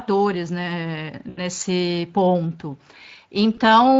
né? Nesse ponto. Então,